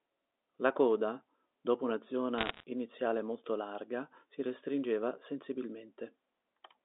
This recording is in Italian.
La coda, dopo una zona iniziale molto larga, si restringeva sensibilmente.